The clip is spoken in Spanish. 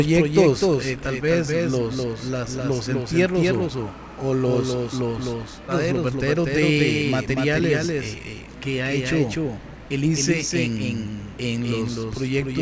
proyectos, tal vez los, las, los entierros o, o los, los botaderos, los vertederos de materiales eh, que ha hecho el ICE en, en, los proyectos